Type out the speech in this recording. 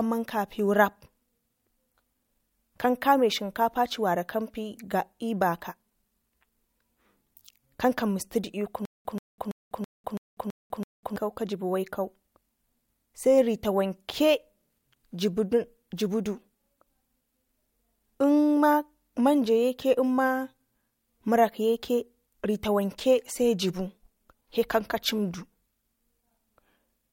amman kapiwu rap kankame shikafaci wara kanpe l'baka kanka mustidu l'dau kajib waikau seri tawanke jibi din inma ma nja yeke luma murakye ke ritawanke jibu he keuka cimdu